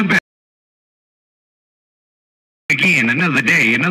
it back. again, another day, another